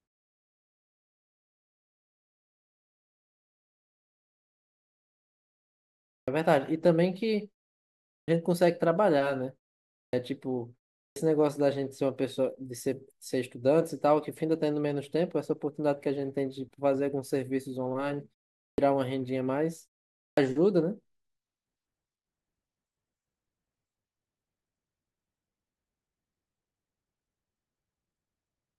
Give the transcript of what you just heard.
é verdade? E também que, que gente consegue trabalhar, né? É tipo, esse negócio da gente ser uma pessoa, de ser, ser estudantes e tal, que ainda tendo menos tempo, essa oportunidade que a gente tem de fazer alguns serviços online, tirar uma rendinha a mais, ajuda, né?